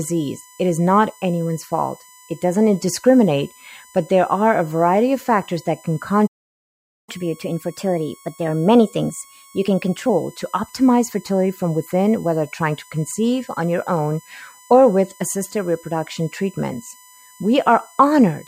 disease, it is not anyone's fault it doesn't discriminate, but there are a variety of factors that can contribute to infertility. But there are many things you can control to optimize fertility from within, whether trying to conceive on your own or with assisted reproduction treatments. We are honored